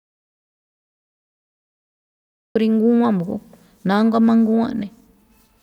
ámba̱ rí ngúwán mbu̱jú, nánguá má ngúwán eꞌne.